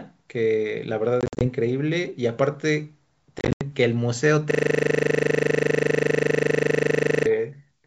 que la verdad está increíble. Y aparte, ten- que el museo este.